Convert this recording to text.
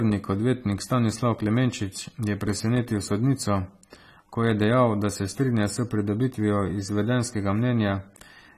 odvetnik Stanislav Klemenčič, je presenetil sodnico, ko je dejal, da se strinja s pridobitvijo izvedenskega mnenja